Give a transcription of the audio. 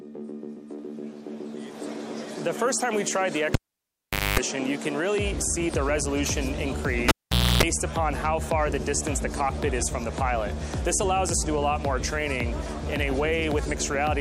the first time we tried the XR3 Edition, you can really see the resolution increase based upon how far the distance the cockpit is from the pilot. This allows us to do a lot more training in a way with mixed reality